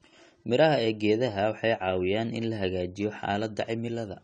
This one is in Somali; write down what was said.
Midhaha ee geedaha waxay caawiyaan in la hagaajiyo xaaladda cimilada.